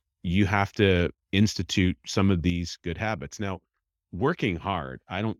you have to institute some of these good habits. Now, working hard, I don't,